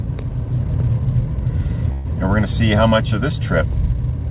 And we're going to see how much of this trip